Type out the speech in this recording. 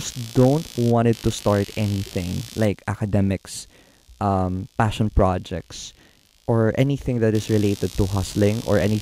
just don't wanted to start anything like academics, um, passion projects, or anything that is related to hustling or anything